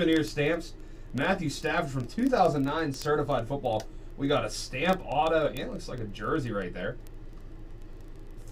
stamps. Matthew Stafford from 2009 certified football. We got a stamp auto It looks like a jersey right there.